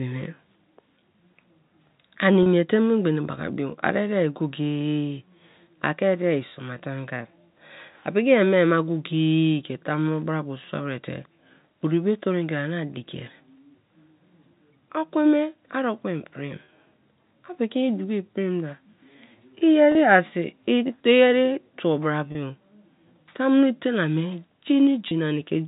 me ani miete memgbe-ne baka bio a ereria go-go-e a ke ere ria-ye so ma te anga a piki i a mie ba go-go-e ke tamuno bra bo sua wer te ori be tor ngeri ana dikia; ekwen me ari ekwen i prim a piki duko i prim that i ere tuo bra bio, tamuno etela me jene, jene ani ke